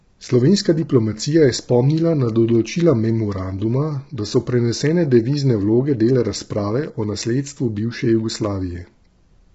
Slovenska diplomacija je spomnila na določila memoranduma, da so prenesene devizne vloge del razprave o nasledstvu bivše Jugoslavije.